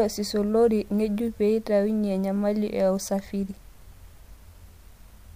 diocese oolri ng'ejuk pee eitatua enyamali eusafiri